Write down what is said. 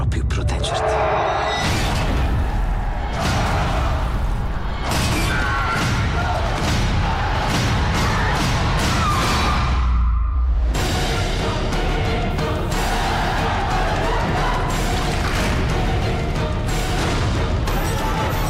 più proteggerti.